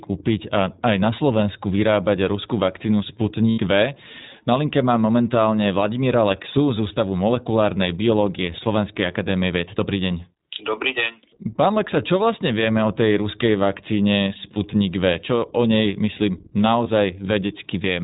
kúpiť a aj na Slovensku vyrábať ruskú vakcínu Sputnik V. Na linke má momentálne Vladimíra Lexu z Ústavu molekulárnej biológie Slovenskej akadémie vied. Dobrý deň. Dobrý deň. Pán Lexa, čo vlastne vieme o tej ruskej vakcíne Sputnik V? Čo o nej, myslím, naozaj vedecky